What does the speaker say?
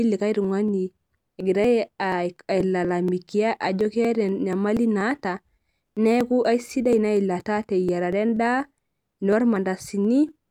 likae tungani egira ai lalamikia ajo keeta enyamali naata neaku aisidai inailata teyiarare endaa tormandasini